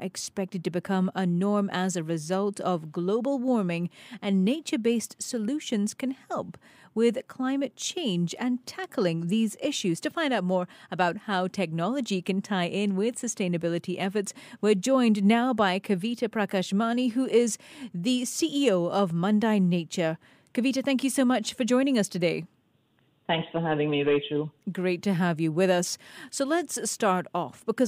expected to become a norm as a result of global warming, and nature based solutions can help with climate change and tackling these issues. To find out more about how technology can tie in with sustainability efforts, we're joined now by Kavita Prakash-Mani, who is the CEO of Mandai Nature. Kavita, thank you so much for joining us today. Thanks for having me, Rachel. Great to have you with us. So let's start off because